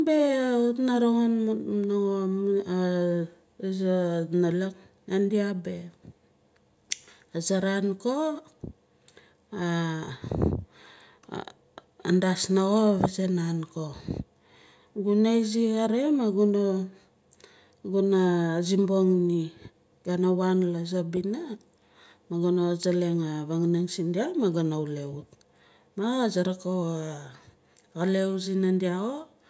kawit aza nalak nandra beh azaran ko dasna ko ka vase naan ko guna izi kare ma guna guna simbong ni gana waan laaza bina ma gana zelang a vanganing sindia ma gana wule wut maa ka sarak a axaleu si nandia xo